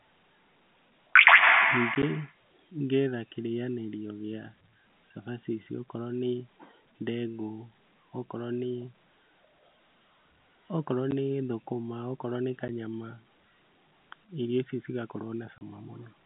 Ningĩ ngetha kĩrĩanĩrio gĩa cabaci icio okorwo nĩ ndengũ, okorwo nĩ, okorwo nĩ thũkũma, okorwo nĩ kanyama, irio icio cigakorwo na cama mũno.